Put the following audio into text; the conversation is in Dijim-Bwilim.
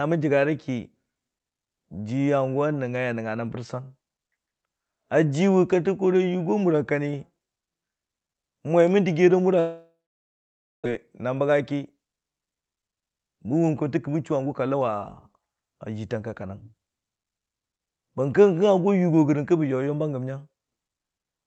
ki, jii hangʊ a nəngngai a nangnga rə bərsan, a jiiwʊ kattəkori a yogo a muri a kanni mwe mən dəggiyeri muri gwe na məga ki, kə bən chuu hangʊ ka lauwa jitang ka kan nin bərkə hangʊ a yogongrang bə yoyom ba gəm nyang